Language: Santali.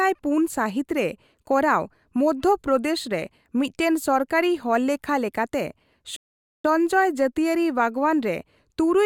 ᱯᱩᱱ ᱥᱟᱹᱦᱤᱛ ᱨᱮ ᱠᱚᱨᱟᱣ ᱢᱚᱫᱫᱷᱚᱯᱚᱨᱚᱫᱮᱥ ᱨᱮ ᱢᱤᱫᱴᱟᱝ ᱥᱚᱨᱠᱟᱨᱤ ᱦᱚᱲᱞᱮᱠᱷᱟ ᱞᱮᱠᱟᱛᱮ, ᱥᱚᱧᱡᱚᱭ ᱡᱟᱛᱤᱭᱟᱹᱨᱤ ᱵᱟᱜᱽᱣᱟᱱ ᱨᱮ ᱛᱩᱨᱩᱭ